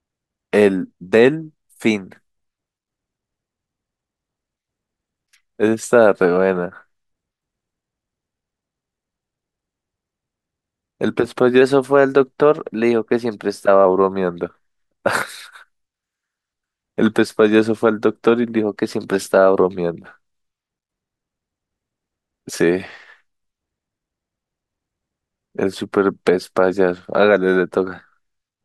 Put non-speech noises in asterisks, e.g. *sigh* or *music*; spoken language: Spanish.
El delfín. Esa está re buena. El pez payaso fue al doctor, le dijo que siempre estaba bromeando. *laughs* El pez payaso fue al doctor y le dijo que siempre estaba bromeando. Sí, el super pez payaso. Hágale, le toca.